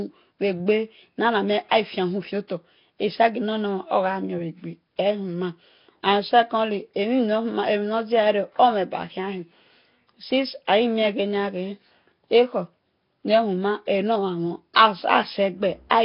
fion mhan hui aghimie sagie noghe nomhan aghi mion bhe gbe ehuma and secondly emhinodian amheba khiande since aghimi weh ghe ekhor ne huma enomhan mhon aseghe a